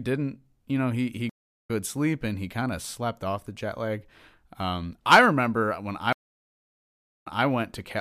didn't you know he he good sleep and he kind of slept off the jet lag um, i remember when i went to Cal-